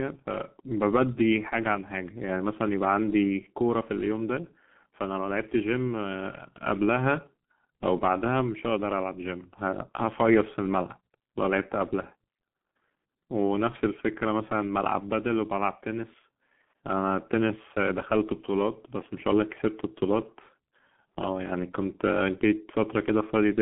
فببدي حاجة عن حاجة يعني مثلا يبقى عندي كورة في اليوم ده فأنا لو لعبت جيم آه، قبلها أو بعدها مش هقدر ألعب جيم ه- هفيص في الملعب لو لعبت قبلها ونفس الفكرة مثلا ملعب بدل وبلعب تنس أنا التنس آه، دخلت بطولات بس مش هقولك كسبت بطولات اه يعني كنت جيت فترة كده في وادي